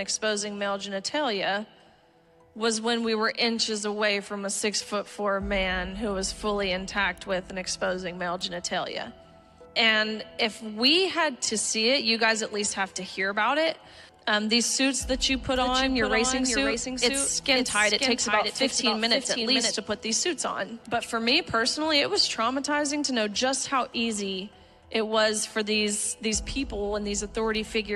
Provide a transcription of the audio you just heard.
exposing male genitalia was when we were inches away from a six foot four man who was fully intact with and exposing male genitalia. And if we had to see it, you guys at least have to hear about it. Um, these suits that you put on, your racing suit, it's skin tight. It takes about 15 minutes at least to put these suits on. But for me personally, it was traumatizing to know just how easy it was for these these people and these authority